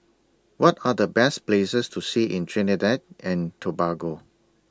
What Are The Best Places to See in Trinidad and Tobago